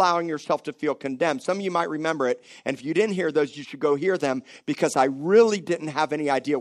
allowing yourself to feel condemned. Some of you might remember it. And if you didn't hear those, you should go hear them because I really didn't have any idea